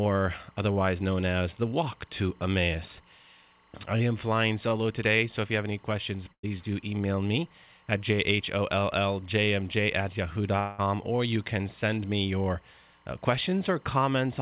or otherwise known as the walk to Emmaus. I am flying solo today, so if you have any questions, please do email me at jholljmj at yahoo.com, or you can send me your uh, questions or comments,